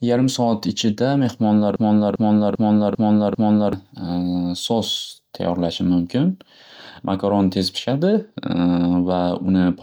Yarim soat ichida mehmonlar so's tayyorlashim mumkin. Makaron tez pishadi va uni